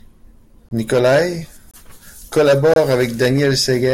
Nicolaï collabore avec Daniel Seghers,